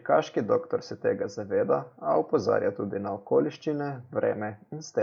Dirkaški Doktor se tega zaveda, a opozarja tudi na okoliščine, vreme in